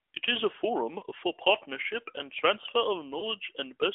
It is a forum for partnership and transfer of knowledge and best